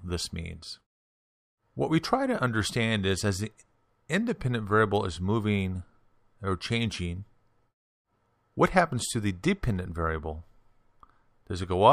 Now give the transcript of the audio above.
this means. What we try to understand is as the independent variable is moving or changing, what happens to the dependent variable? Does it go